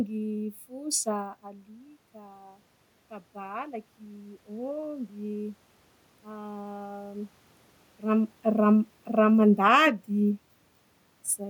bengy, fosa, alika, tabalaky, ômby, a ra- ram- ramandady…zay.